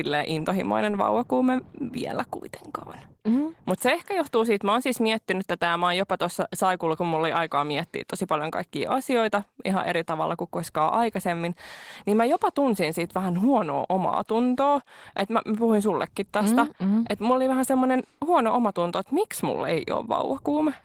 silleen intohimoinen vauvakuume vielä kuitenkaan. Mm-hmm. Mutta se ehkä johtuu siitä, mä oon siis miettinyt tätä ja mä oon jopa tuossa saikulla, kun mulla oli aikaa miettiä tosi paljon kaikkia asioita ihan eri tavalla kuin koskaan aikaisemmin, niin mä jopa tunsin siitä vähän huonoa omaa tuntoa. Että mä, mä puhuin sullekin tästä, mm-hmm. että mulla oli vähän semmoinen huono tunto, että miksi mulla ei ole vauvakuume,